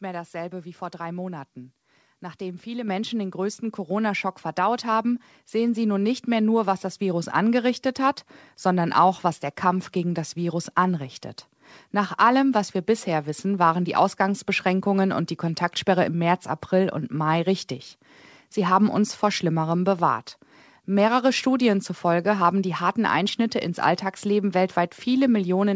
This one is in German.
mehr dasselbe wie vor drei Monaten. Nachdem viele Menschen den größten Corona-Schock verdaut haben, sehen sie nun nicht mehr nur, was das Virus angerichtet hat, sondern auch, was der Kampf gegen das Virus anrichtet. Nach allem, was wir bisher wissen, waren die Ausgangsbeschränkungen und die Kontaktsperre im März, April und Mai richtig. Sie haben uns vor Schlimmerem bewahrt. Mehrere Studien zufolge haben die harten Einschnitte ins Alltagsleben weltweit viele Millionen